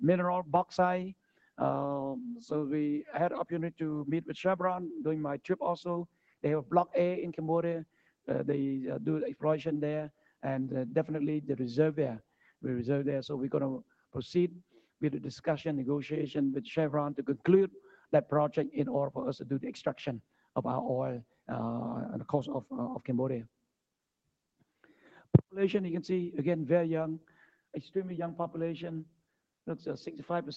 mineral, bauxite. Um, so we had opportunity to meet with Chevron during my trip also. They have Block A in Cambodia. Uh, they uh, do exploration there, and uh, definitely the reserve there. the reserve there, so we're going to proceed with the discussion, negotiation with Chevron to conclude that project in order for us to do the extraction of our oil uh, and the cost of, uh, of Cambodia. Population, you can see, again, very young, extremely young population. Looks at uh, 65%